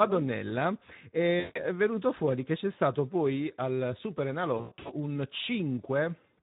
Madonnella e è venuto fuori che c'è stato poi al Super Enalotto un 5